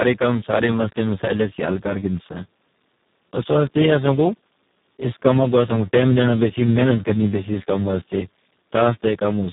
کام سارے مسئلے مسائلہ سیال کر گنساں۔ اس واسطے اس کو اس کاموں کو اس کو ٹائم دینا بیسی محنت کرنی بیسی اس کام واسطے تاستہ ہی کام